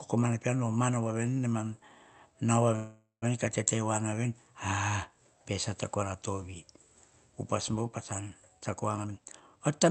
kokomana pean komana, voa veni, ka tete voa noma veni "a" pe sata kora, tovi. Upas bauvu, san tsiako voa mam veni. Aim